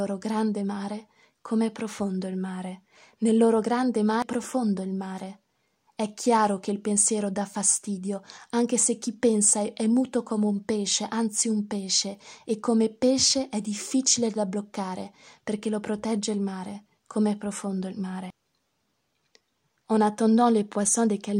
loro grande mare com'è profondo il mare nel loro grande mare profondo il mare è chiaro che il pensiero dà fastidio, anche se chi pensa è muto come un pesce, anzi un pesce, e come pesce è difficile da bloccare, perché lo protegge il mare. est mare. En attendant les poissons desquels